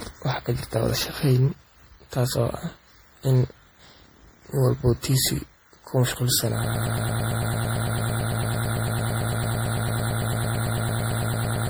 laga soo jeediyey magaalada Nairobi ee dalka Kenya, kaas oo ujeedadiisu tahay in lagu xoojiyo maamulka iyo horumarinta magaalada iyadoo la tixgelinayo baahiyaha dadka deegaanka, horumarinta adeegyada bulshada,